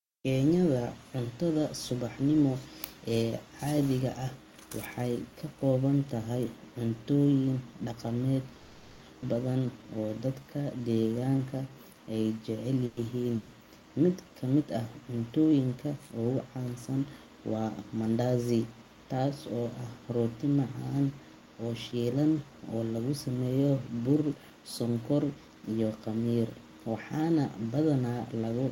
Kenyada, cuntada subaxnimo ee caadiga ah waxay ka kooban tahay cuntooyin dhaqameed badan oo dadka deegaanka ay jecel yihiin. Mid ka mid ah cuntooyinka ugu caansan waa mandazi, taas oo ah rooti macaan oo shiilan oo laga sameeyo bur, sonkor, iyo khamiir, waxaana badanaa lagu